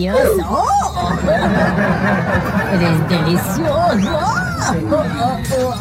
delicioso. Eres delicioso.